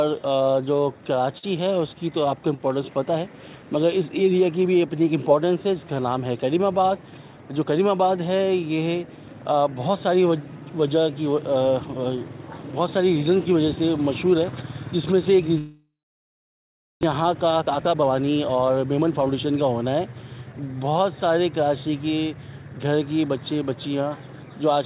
जो कराची है उसकी तो आपको इम्पोर्टेंस पता है मगर इस एरिया की भी अपनी एक इम्पोर्टेंस है जिसका नाम है करीमाबाद जो करीमाबाद है ये बहुत सारी वजह की बहुत सारी रीज़न की वजह से मशहूर है जिसमें से एक रीज़न यहाँ का काका भवानी और मेमन फाउंडेशन का होना है बहुत सारे कराची के घर की बच्चे बच्चियाँ जो आज